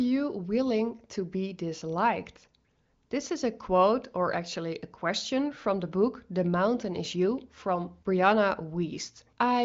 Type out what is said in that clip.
you willing to be disliked? This is a quote, or actually a question, from the book The Mountain Is You from Brianna Wiest. I've